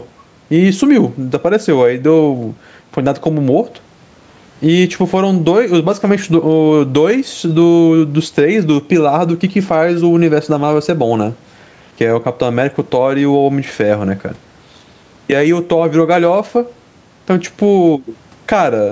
E sumiu, desapareceu. Aí deu. Foi dado como morto. E, tipo, foram dois. os- Basicamente, do- o- dois do, dos três do pilar do que, que faz o universo da Marvel ser bom, né? Que é o Capitão América, o Thor e o Homem de Ferro, né, cara? E aí o Thor virou galhofa. Então, tipo, cara,